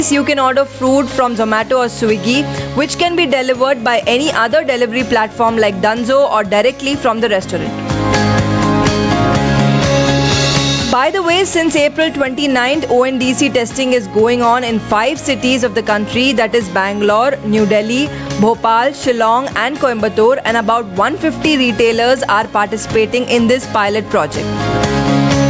you can order food from Zomato or Swiggy which can be delivered by any other delivery platform like Dunzo or directly from the restaurant. By the way, since April 29th, ONDC testing is going on in five cities of the country that is Bangalore, New Delhi, Bhopal, Shillong and Coimbatore and about 150 retailers are participating in this pilot project.